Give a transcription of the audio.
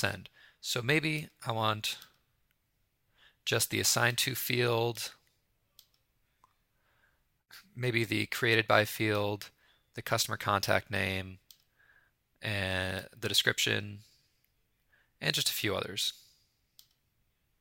send. So maybe I want just the assigned to field, maybe the created by field, the customer contact name, and the description, and just a few others.